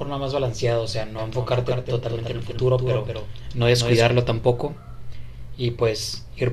forma más balanceada, o sea, no enfocarte totalmente en el futuro, pero no descuidarlo tampoco y pues ir